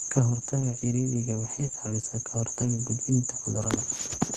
Ka hortagga ciriiriga waxay caawisaa ka hortagga gudbinta cudurrada.